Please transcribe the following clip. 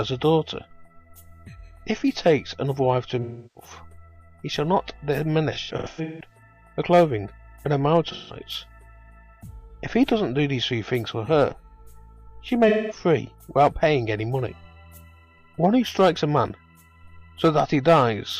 as a daughter. If he takes another wife to he shall not diminish her food, her clothing, and her marital rights. If he doesn't do these three things for her, she may free without paying any money. One who strikes a man so that he dies